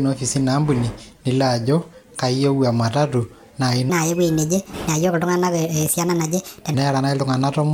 ina office eina kampuni nilo ajo kayieu ematatu nayii naya eweji neje neeyayioki iltung'anak esiana naje tenera nayii iltung'anak tomon